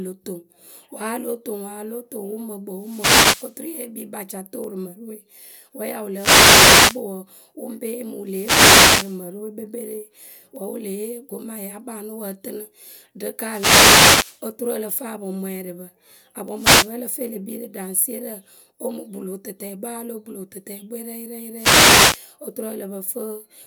lo toŋ. Wǝ́ a lóo toŋ wǝ a lóo toŋ wǝ wǝ ŋ mǝ kpɨ wǝ ŋ mǝ kpɨ oturu ye kpii kpacatoo rǝ mǝrǝ we. Wǝ́ wǝ ya lǝ́ǝ kpɨ wǝ ya lǝ́ǝ kpɨ wǝǝ, wǝ ŋ pe ye mǝŋ wǝ le yee gomaa rǝ mǝrǝ we kpekperee, wǝ́ wǝ le ye gomayǝ a kpaanɨ wǝ ǝ tɨnɨ ɖɨgaalǝ wǝǝ, oturu ǝ lǝ fɨ apɔŋmwɛɛrɩpǝ. Apɔŋmwɛɛrɩpǝ wǝ́ ǝ lǝ fɨ e le kpii rǝ ɖaŋsierǝ o mɨ blu wǝtɨtɛɛkpǝwe a lóo blu wǝtɨtɛɛkpǝwe rɩyɩrɩyɩrɩyɩ oturu ǝ lǝ pǝ fɨ